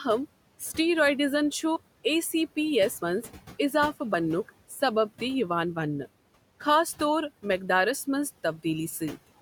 تاہم، سٹیرائڈزن چُھ آے سی پی یس منز اضافہٕ بننُک سبب تِہ یوان وننہٕ، خاص طور مقدارس منز تبدیلی سۭتۍ ۔